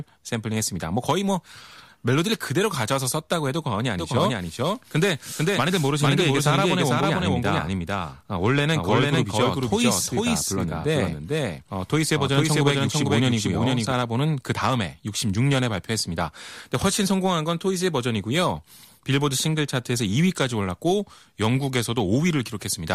샘플링했습니다. 뭐 거의 뭐 멜로디를 그대로 가져와서 썼다고 해도 과언이 아니죠. 근데 많이들 모르시는 게 이게 사라본의 원곡이 아닙니다. 아, 원래는 걸그룹이죠. 토이스가 불렀는데 어, 토이스의 버전은 1965년이고요. 사라본은 그 다음에 66년에 발표했습니다. 근데 훨씬 성공한 건 토이스의 버전이고요. 빌보드 싱글 차트에서 2위까지 올랐고 영국에서도 5위를 기록했습니다.